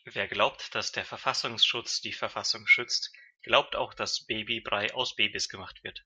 Wer glaubt, dass der Verfassungsschutz die Verfassung schützt, glaubt auch dass Babybrei aus Babys gemacht wird.